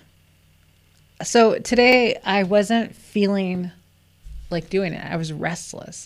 so today I wasn't feeling like doing it. I was restless.